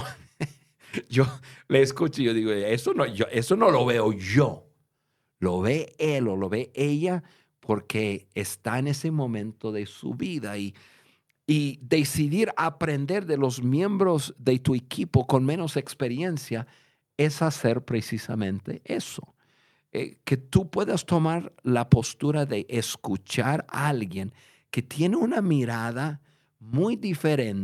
yo le escucho y yo digo, eso no, yo, eso no lo veo yo, lo ve él o lo ve ella porque está en ese momento de su vida y, y decidir aprender de los miembros de tu equipo con menos experiencia es hacer precisamente eso. Eh, que tú puedas tomar la postura de escuchar a alguien que tiene una mirada muy diferente